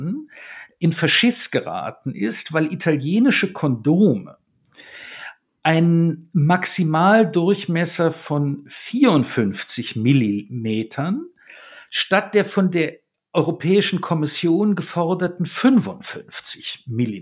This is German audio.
in Verschiss geraten ist, weil italienische Kondome einen Maximaldurchmesser von 54 Millimetern statt der von der Europäischen Kommission geforderten 55